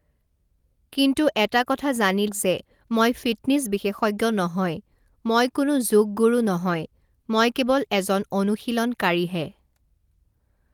কিন্তু এটা কথা জানি যে মই ফিটনেছ বিশেষজ্ঞ নহয়, মই কোনো যোগ গুৰু নহয়, মই কেৱল এজন অনুশীলনকাৰীহে।